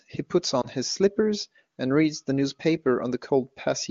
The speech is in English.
he puts on his slippers and reads the newspaper on the cold patio.